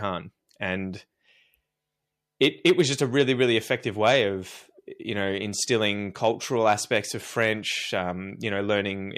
Johan, and it it was just a really really effective way of you know, instilling cultural aspects of French, um, you know, learning